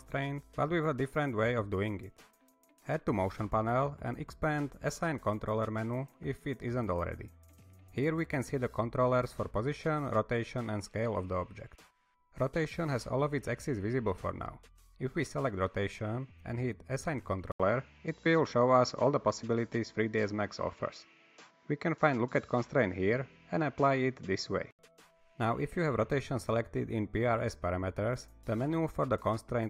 constraint, but with a different way of doing it. Head to motion panel and expand assign controller menu if it isn't already. Here we can see the controllers for position, rotation and scale of the object. Rotation has all of its axes visible for now. If we select rotation and hit assign controller, it will show us all the possibilities 3ds Max offers. We can find Lookat constraint here and apply it this way. Now if you have rotation selected in PRS parameters, the menu for the constraint